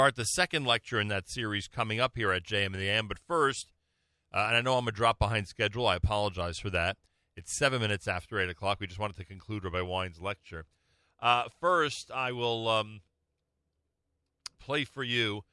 the second lecture in that series coming up here at JM in the AM. But first, uh, and I know I'm a drop behind schedule. I apologize for that. It's seven minutes after eight o'clock. We just wanted to conclude Rabbi Wein's lecture. Uh, first, I will um, play for you